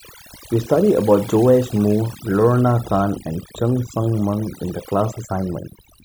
we studied about Joash Moo Lorna Tan and Cheng Tsang Man in the class assignment